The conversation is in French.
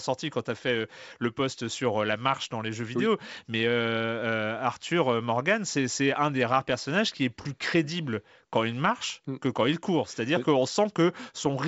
sorti quand tu as fait euh, le post sur euh, la marche dans les jeux vidéo. Mais euh, Arthur Morgan, c'est un des rares personnages qui est plus crédible quand il marche mm. que quand il court. C'est-à-dire qu'on sent que son